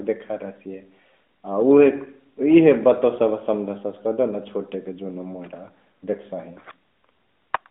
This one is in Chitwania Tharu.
देखार हसिअ । अ उहे इहे बतवा सभ सम्झससु कहदेउन छोटे जुन मोर देखसही ।